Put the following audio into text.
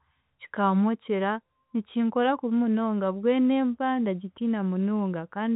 kikamookyera nikinkora kubi munonga, mbwenu embwa ndagitiina munonga kandi